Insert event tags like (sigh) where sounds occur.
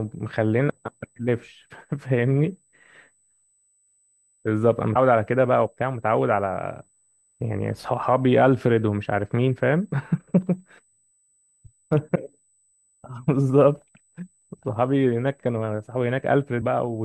مخلينا ما نحلفش (laughs) فاهمني بالظبط انا متعود على كده بقى وبتاع متعود على يعني صحابي ألفريد ومش عارف مين فاهم (laughs) بالظبط صحابي هناك كانوا صحابي هناك ألفريد بقى